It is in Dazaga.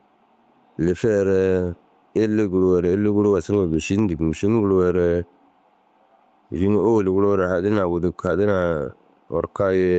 lifeere illi guruweere illuuga suru suma « mîšin » yindig. Mîšin guruweere mîšin ôwellu guruwoore hadinaa i wudug hadinaa orka ye